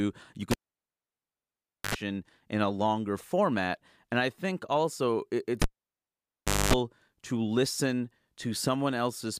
You can discussion in a longer format. And I think also it's people to listen to someone else's